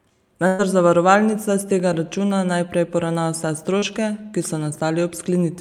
Vendar zavarovalnica s tega računa najprej poravna vse stroške, ki so nastali ob sklenitvi.